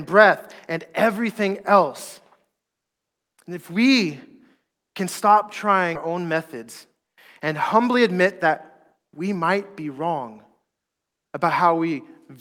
breath and everything else. And if we can stop trying our own methods and humbly admit that we might be wrong about how we